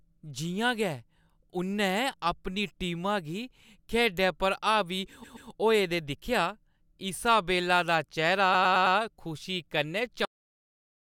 जि'यां गै उʼन्नै अपनी टीमा गी खेढै पर हावी होई दे दिक्खेआ इसाबेला दा चेह्‌रा खुशी कन्नै